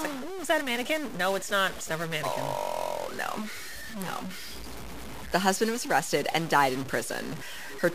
like, mm, is that a mannequin? No, it's not. It's never a mannequin. Oh, no. No. The husband was arrested and died in prison. Her